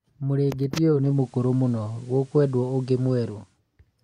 mũrĩngĩti ũyũ nĩ mũkũrũ mũno gũkũendwo ũngĩ mwerũ